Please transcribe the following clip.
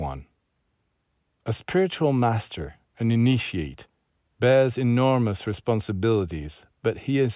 A spiritual master, an initiate, bears enormous responsibilities, but he is